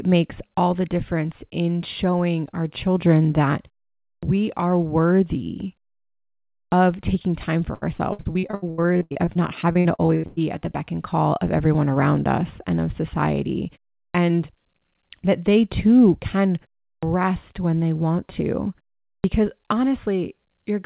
makes all the difference in showing our children that we are worthy of taking time for ourselves. We are worthy of not having to always be at the beck and call of everyone around us and of society, and that they too can rest when they want to. Because honestly, you're